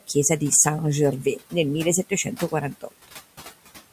chiesa di Saint-Gervais nel 1748.